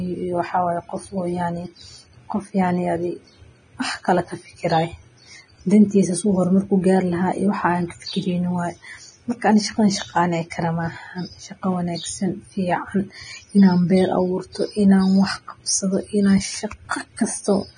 soo jiidasho leh. Shaqa kasta oo